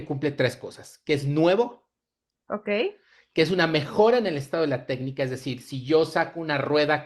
cumple tres cosas, que es nuevo, okay. que es una mejora en el estado de la técnica, es decir, si yo saco una rueda